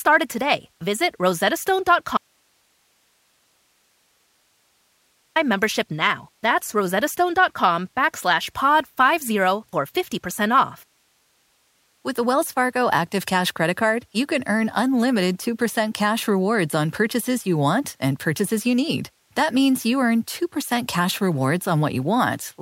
started today. Visit rosettastone.com membership now. That's rosettastone.com backslash pod50 for 50% off. With the Wells Fargo Active Cash Credit Card, you can earn unlimited 2% cash rewards on purchases you want and purchases you need. That means you earn 2% cash rewards on what you want,